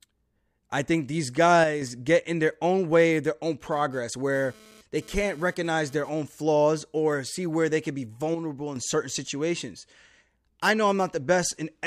I think these guys get in their own way of their own progress where they can't recognize their own flaws or see where they can be vulnerable in certain situations. I know I'm not the best in